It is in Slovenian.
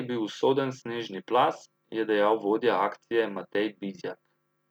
je bil usoden snežni plaz, je dejal vodja akcije Matej Bizjak.